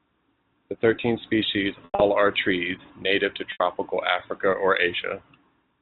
The thirteen species all are trees, native to tropical Africa or Asia.